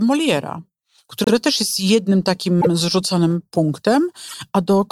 Moliera które też jest jednym takim zrzuconym punktem, a dookoła